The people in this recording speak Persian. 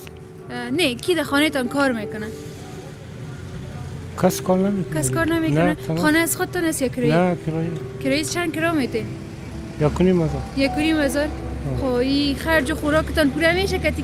نه کی در خانه تان کار میکنه؟ کس کار نمیکنه کس کار نمیکنه خانه از خودتان است یا کرایی؟ نه کرایی کرایی چند کرا میتین؟ یک مزار، نیم مزار. خب، یک و خرج و خوراکتان پوره میشه